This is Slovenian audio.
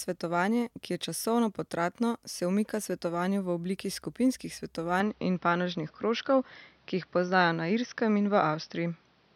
svetovanje, ki je časovno potratno, se umika svetovanju v obliki skupinskih svetovanj in panožnih krožkov, ki jih poznajo na Irskem in v Avstriji.